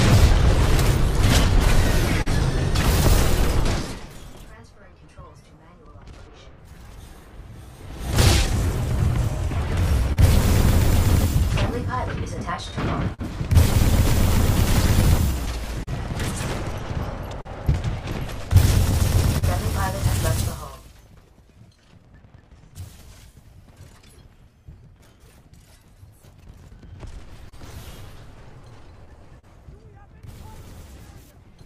Transferring controls to manual operation. Friendly pilot is attached to bomb.